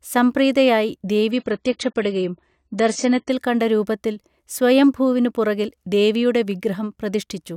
സംപ്രീതയായി ദേവി പ്രത്യക്ഷപ്പെടുകയും ദർശനത്തിൽ കണ്ട രൂപത്തിൽ സ്വയംഭൂവിനു പുറകിൽ ദേവിയുടെ വിഗ്രഹം പ്രതിഷ്ഠിച്ചു